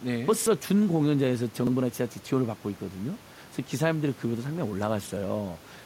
네. 버스가 준 공연장에서 정부나 지자체 지원을 받고 있거든요. 그래서 기사님들의 급여도 상당히 올라갔어요.